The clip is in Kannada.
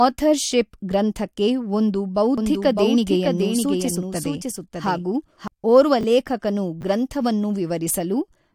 ಆಥರ್ ಶಿಪ್ ಗ್ರಂಥಕ್ಕೆ ಒಂದು ಬೌದ್ಧಿಕ ದೇಣಿಗೆಯನ್ನು ಸೂಚಿಸುತ್ತದೆ ಹಾಗೂ ಓರ್ವ ಲೇಖಕನು ಗ್ರಂಥವನ್ನು ವಿವರಿಸಲು